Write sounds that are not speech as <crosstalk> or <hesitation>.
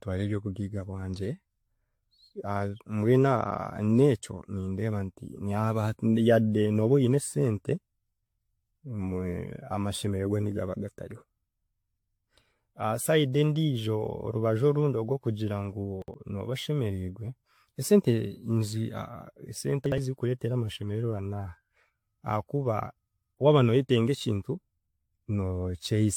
batware eby’obugiiga bwangye <hesitation> mbwenu <hesitation> n’ekyo nindeeba nti naaba yade nooba oine eseete, amashemeregwa nigaba gatariho, <hesitation> side endijio, orubaju orundi ogw'okugira ngu nooba oshemeriigwe esente nizi a- a- esente ahi zikureetera amashemererwa n’aha ahaakuba waaba nooyetenga ekintu nookyehisyaho